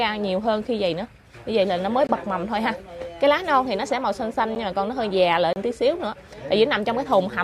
ra nhiều hơn khi vậy nữa như vậy là nó mới bật mầm thôi ha cái lá non thì nó sẽ màu xanh xanh nhưng mà con nó hơi già lên tí xíu nữa tại vì nó nằm trong cái thùng hầm